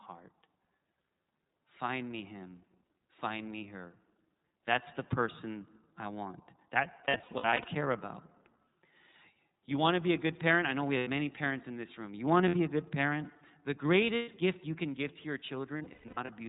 heart? Find me him, find me her. That's the person I want. That, that's what I care about. You want to be a good parent? I know we have many parents in this room. You want to be a good parent? The greatest gift you can give to your children is not a